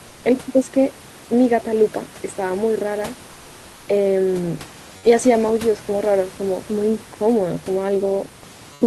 el punto es que mi gata Lupa estaba muy rara em, y hacía maullidos como raros, como, como incómodo, como algo,